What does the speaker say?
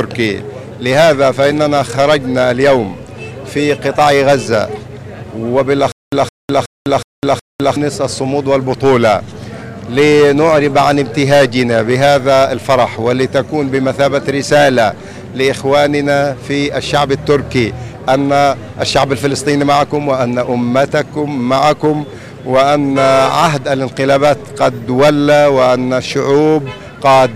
التركي لهذا فإننا خرجنا اليوم في قطاع غزة وبالأخص يونس الصمود والبطولة لنعرب عن ابتهاجنا بهذا الفرح ولتكون بمثابة رسالة لإخواننا في الشعب التركي أن الشعب الفلسطيني معكم وأن أمتكم معكم وأن عهد الانقلابات قد ولى وأن الشعوب